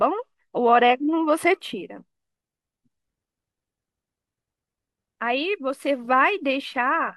bom? O orégano você tira. Aí você vai deixar,